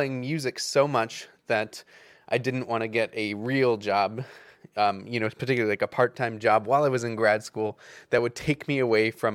playing music so much that I didn't want to get a real job. Um, you know, particularly like a part time job while I was in grad school that would take me away from